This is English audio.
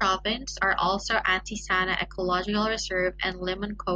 province are also Antisana Ecological Reserve and Limoncocha